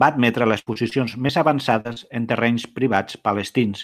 va admetre les posicions més avançades en terrenys privats palestins.